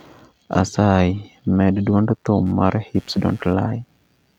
Asayi med dwond thum mar hips dont lie